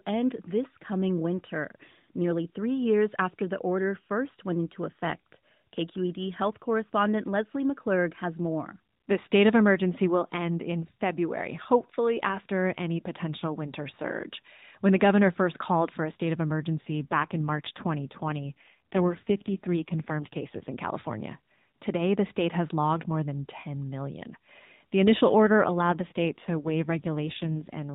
end this coming winter, nearly three years after the order first went into effect. KQED health correspondent Leslie McClurg has more. The state of emergency will end in February, hopefully after any potential winter surge. When the governor first called for a state of emergency back in March 2020, there were 53 confirmed cases in California. Today, the state has logged more than 10 million. The initial order allowed the state to waive regulations and